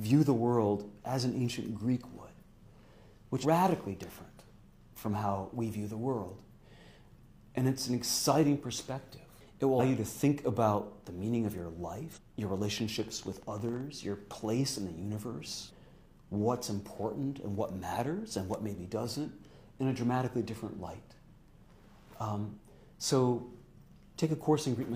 view the world as an ancient Greek would which radically different from how we view the world. And it's an exciting perspective. It will you to think about the meaning of your life, your relationships with others, your place in the universe, what's important and what matters and what maybe doesn't, in a dramatically different light. Um, so take a course in Greek